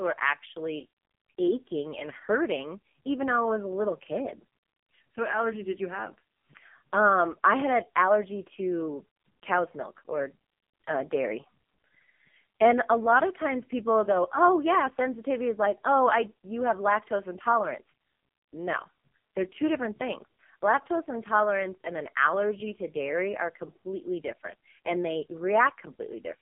were actually aching and hurting, even though I was a little kid. So, what allergy did you have? Um, I had an allergy to cow's milk or uh, dairy. And a lot of times people go, "Oh yeah, sensitivity is like, oh, I you have lactose intolerance." No. They're two different things. Lactose intolerance and an allergy to dairy are completely different and they react completely different.